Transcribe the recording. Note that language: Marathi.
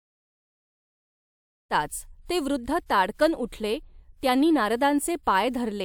गीता' शब्द उच्चारताच ते वृध्द ताडकन उठले, त्यांनी नारदांचे पाय धरले.